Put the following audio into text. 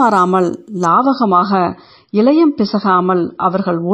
தடுமாறாமல் லாவகமாக இளையம் பிசகாமல் அவர்கள்